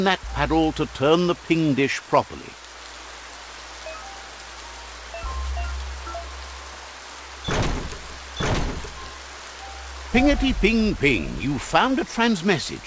that paddle to turn the ping dish properly. Pingety ping ping, you found a trans message.